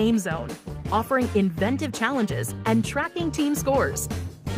game zone, offering inventive challenges and tracking team scores.